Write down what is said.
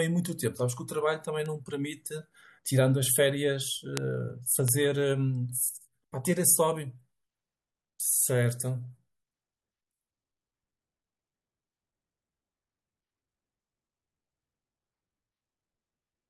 muito tempo. Sabes que o trabalho também não permite tirando as férias, eh, fazer, hum, pá, ter esse hobby. Certo,